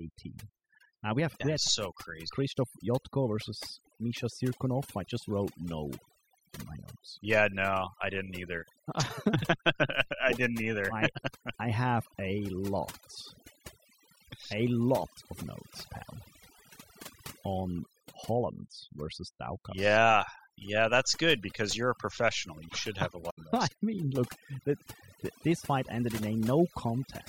Uh, we have that's we had so crazy. Christoph Jotko versus Misha Sirkunov. I just wrote no in my notes. Yeah, no, I didn't either. I didn't either. I, I have a lot, a lot of notes, pal, on Holland versus Daukaus. Yeah, yeah, that's good because you're a professional. You should have a lot on this. I mean, look, that this fight ended in a no contest